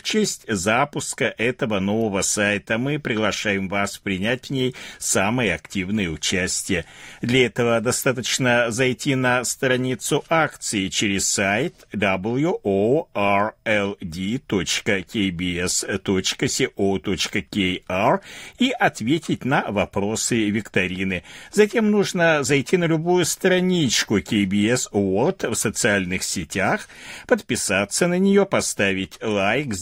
в честь запуска этого нового сайта. Мы приглашаем вас принять в ней самое активное участие. Для этого достаточно зайти на страницу акции через сайт www orld.kbs.co.kr и ответить на вопросы викторины. Затем нужно зайти на любую страничку KBS World в социальных сетях, подписаться на нее, поставить лайк,